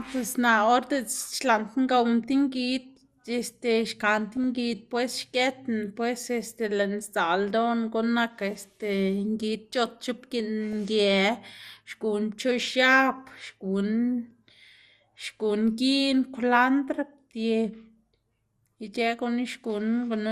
pues naꞌ or diꞌltse xlaꞌndná gowná ti ngid este xkaná ti ngid pues, xgëtná pues, este lëꞌná sdzaꞌl ldoná guꞌn nak este ngid c̲h̲ots x̱ubgiꞌn ngë, xguna pchoꞌx x̱ab, xguná, xguná giꞌn, kwlandr, ptie, ic̲h̲ë gunu xguná gunu